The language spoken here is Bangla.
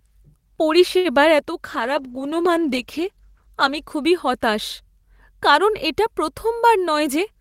পরিষেবার এতো খারাপ গুণমান দেখে আমি খুবই হতাশ, কারণ এটা প্রথমবার নয় যে